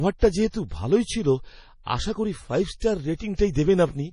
খাবারটা যেহেতু ভালোই ছিল, আশা করি ফাইভ স্টার রেটিংটাই দেবেন আপনি!